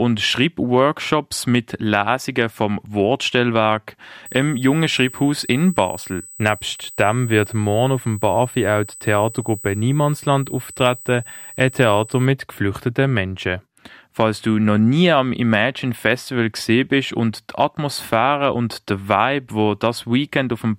und Schreibworkshops mit Lesungen vom Wortstellwerk im Jungen Schreibhaus in Basel. Nebst dem wird morgen auf dem BAFI auch die Theatergruppe Niemandsland auftreten, ein Theater mit geflüchteten Menschen. Falls du noch nie am Imagine Festival gesehen bist und die Atmosphäre und der Vibe, wo das Weekend auf dem